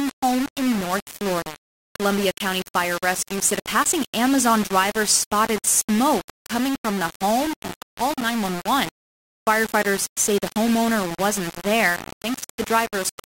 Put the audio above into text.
home in North Florida. Columbia County Fire Rescue said a passing Amazon driver spotted smoke coming from the home and called 911. Firefighters say the homeowner wasn't there, and thanks to the driver's